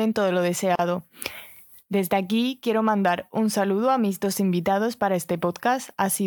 lento de lo deseado. Desde aquí quiero mandar un saludo a mis dos invitados para este podcast. Ha